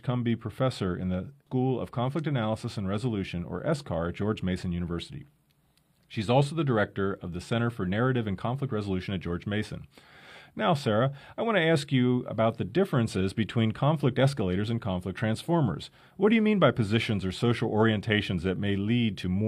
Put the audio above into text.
Cumbie Professor in the School of Conflict Analysis and Resolution, or SCAR, George Mason University. She's also the director of the Center for Narrative and Conflict Resolution at George Mason. Now, Sara, I want to ask you about the differences between conflict escalators and conflict transformers. What do you mean by positions or social orientations that may lead to more